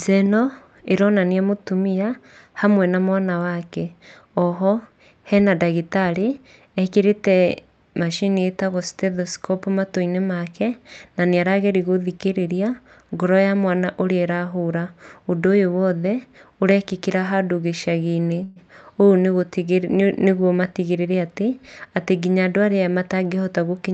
ĩno ĩronania mũtumia hamwe na mwana wake. Oho hena ndagĩtarĩ ekĩrĩte macini ĩtagwo stethoscope matũinĩ make, na nĩ arageria gũthikĩrĩria ngoro ya mwana ũrĩa ĩrahũra. Ũndũ ũyu wothe, ũrekĩkĩra handũ gĩcagiinĩ. Ũũ nĩguo matigĩrĩre atĩ nginya andũ arĩa matangĩhota gũkinya